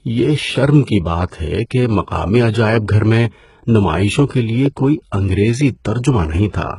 یہ شرم کی بات ہے کہ مقامی عجائب گھر میں نمائشوں کے لیے کوئی انگریزی ترجمہ نہیں تھا۔